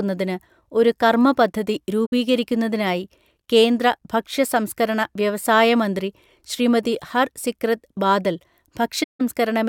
ഒരു കർമ്മ പദ്ധതി രൂപീകരിക്കുന്നതിനായി കേന്ദ്ര ഭഷ്യ സംസ്ക്കരണ വ്യവസായ മന്ത്രി ശ്രീമതി ഹര്‍ സിക്രത് ബാദല്‍ ഭക്ഷ്യ സംസ്ക്കരണ